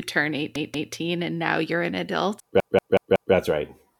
turn 18, and now you're an adult. That's right.